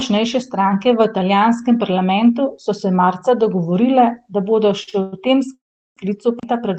najmočnejše stranke v italijanskem parlamentu so se marca dogovorile, da bodo še v tem sklicu parlamenta